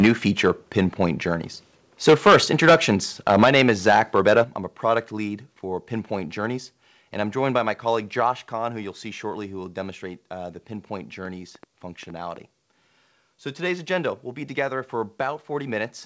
new feature Pinpoint Journeys. So first, introductions. Uh, my name is Zach Barbetta. I'm a product lead for Pinpoint Journeys, and I'm joined by my colleague Josh Kahn, who you'll see shortly, who will demonstrate uh, the Pinpoint Journeys functionality. So today's agenda, we'll be together for about 40 minutes,